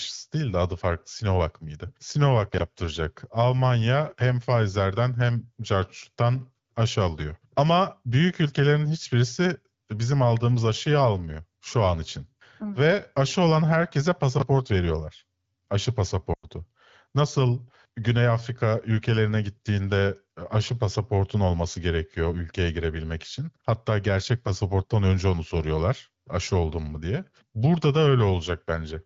aşısı değil de adı farklı Sinovac mıydı? Sinovac yaptıracak. Almanya hem Pfizer'den hem Jarchut'tan aşı alıyor. Ama büyük ülkelerin hiçbirisi bizim aldığımız aşıyı almıyor şu an için. Hı. Ve aşı olan herkese pasaport veriyorlar. Aşı pasaportu. Nasıl Güney Afrika ülkelerine gittiğinde e, aşı pasaportun olması gerekiyor ülkeye girebilmek için. Hatta gerçek pasaporttan önce onu soruyorlar aşı oldun mu diye. Burada da öyle olacak bence.